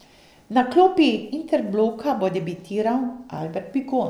Na klopi Interbloka bo debitiral Albert Bigon.